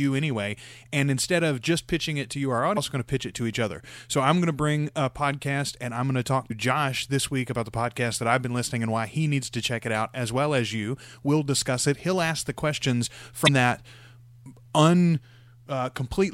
you anyway. And instead of just pitching it to you, our also going to pitch it to each other. So I'm going to bring a podcast and I'm going to talk Josh this week about the podcast that I've been listening and why he needs to check it out, as well as you. We'll discuss it. He'll ask the questions from that un uh, completely